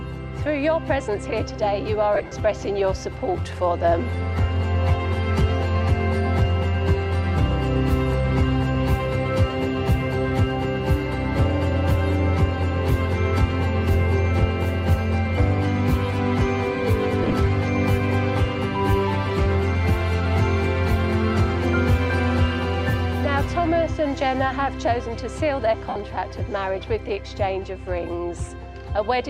Through your presence here today, you are expressing your support for them. Thomas and Jenna have chosen to seal their contract of marriage with the exchange of rings. A wedding